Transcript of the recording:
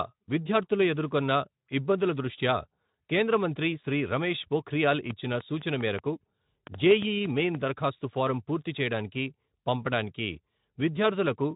విద్యార్థులు ఎదుర్కొన్న ఇబ్బందుల దృష్ట్యా కేంద్ర మంత్రి శ్రీ రమేష్ పోఖ్రియాల్ ఇచ్చిన సూచన మేరకు, జేఈఈ మెయిన్ దరఖాస్తు ఫారం పూర్తి చేయడానికి, పంపడానికి విద్యార్థులకు